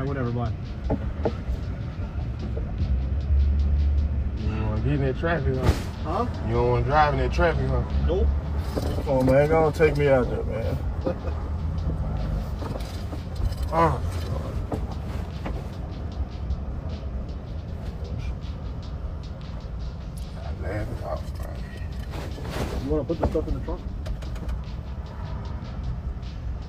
whatever, bye. You want to in traffic, huh? Huh? You don't want driving in traffic, huh? Nope. Come on, man. Go on, take me out there, man. Oh, off, oh. You want to put the stuff in the trunk?